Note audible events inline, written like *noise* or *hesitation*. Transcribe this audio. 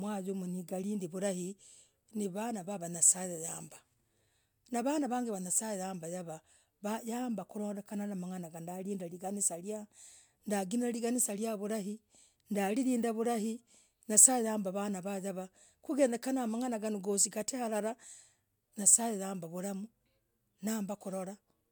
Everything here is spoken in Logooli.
kwang *hesitation* kalind *hesitation* virai nii vanaa vaaa yah nye'sa *hesitation* yambah navanavang *hesitation* yah nye'sa *hesitation* yambah yavaa mmba yambah kulondekena namang'ana yani ndaalindah liganisah liaya ndagimilah liganisah liaya vulai ndaalindah vulai nye'sa *hesitation* yambah vanaa vaa yavaah kuu genyekana mang'ana agah gosii get *hesitation* alalah nye'sa *hesitation* yambah vulamm nambaah kurorah